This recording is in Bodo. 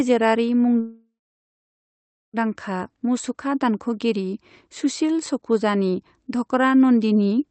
गेजेरारी मुंदांखा मुसुखा दानख'गिरि सुशिल सखुजानि ढकरा नन्दीनि